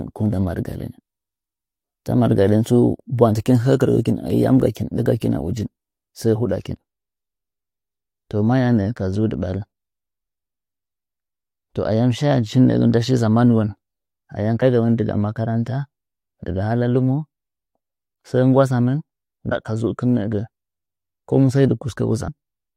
ko nda madɨgalin ta madɨgalin tsu bwang tɨkin hɚɚ kɨrɚgɚkih ayam gakin ɗakagakɨna ujin sɚ, huɗakin to maya nɚɚ ka zudɨ ɓarih to ayam sha shin nɚɚ gɚn nda shi zamanuwon a makarata digaha lɨmo sɚ nggwa samɨn kuskɚ wuzamɨh